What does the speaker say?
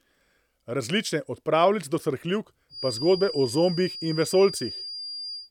Različne, od pravljic do srhljivk, pa zgodbe o zombijih in vesoljcih.